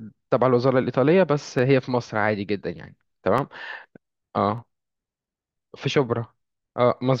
تبع الوزارة الإيطالية بس هي في مصر عادي جدا يعني تمام اه في شبرا اه